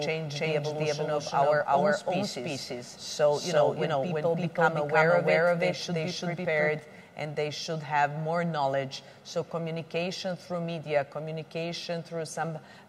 change the evolution of our own species. So, you know, when people become aware of it, they should be prepared and they should have more knowledge. So communication through media, communication through some